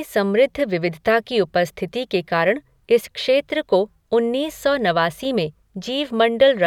समृद्ध विविधता की उपस्थिति के कारण इस क्षेत्र को उन्नीस सौ नवासी में जीवमंडल